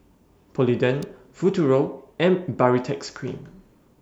Polident Futuro and Baritex Cream